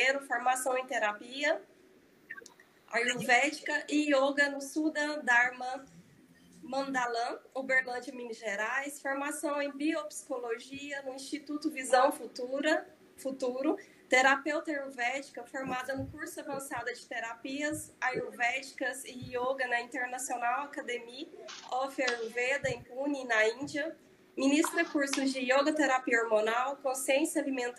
formação em terapia ayurvédica e yoga no Sudan Dharma Mandalam, Uberlândia, Minas Gerais, formação em biopsicologia no Instituto Visão Futura, futuro, terapeuta ayurvédica formada no curso avançado de terapias ayurvédicas e yoga na International Academy of Ayurveda em Pune, na Índia. Ministra cursos de yoga terapia hormonal, consciência alimentar,